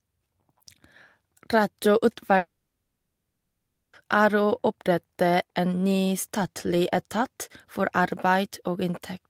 Rattsøutvalgets er å opprette en ny statlig etat for arbeid og inntekt.